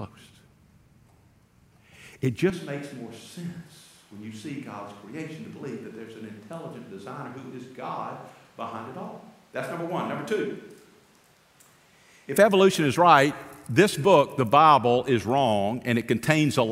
It just makes more sense when you see God's creation to believe that there's an intelligent designer who is God behind it all. That's number one. Number two, if evolution is right, this book, the Bible, is wrong and it contains a